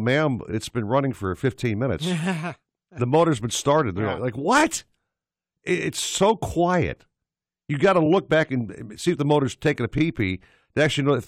ma'am, it's been running for 15 minutes. the motor's been started. They're yeah. like, what? It's so quiet. You got to look back and um, see if the motor's taking a pee pee to actually know if